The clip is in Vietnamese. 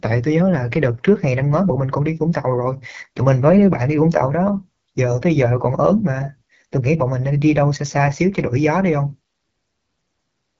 tại tôi nhớ là cái đợt trước hè năm ngoái bọn mình cũng đi Vũng Tàu rồi. Tụi mình với đứa bạn đi Vũng Tàu đó, giờ tới giờ còn ớn mà. Tôi nghĩ bọn mình nên đi đâu xa xa xíu cho đổi gió đi